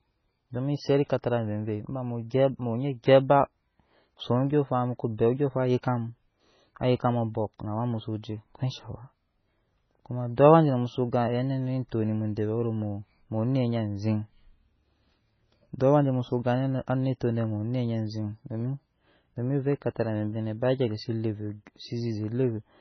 Omi set katandai mvɛi vɛi bamu gyep ba muwe onyi gyep ba zan ondyɔɔnfan muko dat andyɔɔɔfan wa yek kamu abɔk ko awa mu suje kama duk awa musu gan zɛɛ nuna etok nemu de vɛɛ muwe onet nye zeŋ duk awa musa ga anet nuna tok nemu vɛɛ mawe onet nye zeŋ domi vɛɛ katamai musi vɛi nɛ